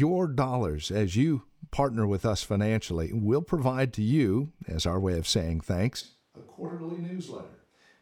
your dollars, as you partner with us financially, we'll provide to you, as our way of saying thanks, a quarterly newsletter,